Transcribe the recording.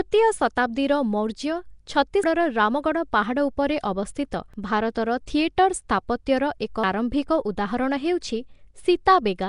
ତୃତୀୟ ଶତାବ୍ଦୀର ମୌର୍ଯ୍ୟ ଛତିଶଗଡ଼଼ର ରାମଗଡ଼ ପାହାଡ଼ ଉପରେ ଅବସ୍ଥିତ ଭାରତର ଥିଏଟର ସ୍ଥାପତ୍ୟର ଏକ ପ୍ରାରମ୍ଭିକ ଉଦାହରଣ ହେଉଛି ସୀତାବେଗା